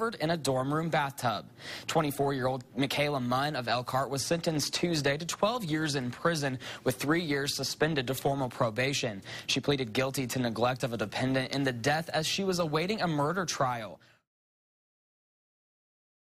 in a dorm room bathtub. 24-year-old Michaela Munn of Elkhart was sentenced Tuesday to 12 years in prison with three years suspended to formal probation. She pleaded guilty to neglect of a dependent in the death as she was awaiting a murder trial. Her lawyer says Munn accepts responsibility